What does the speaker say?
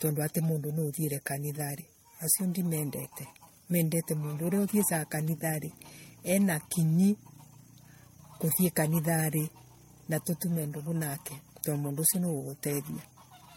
tandu atii mundu niathiere kanithari acio ndimendete. Mendete mundu uria uthiecaga kanithari ena. Kunyi kuthie kanithari na tutume nduugu nako tondu mundu ucio niegutethia.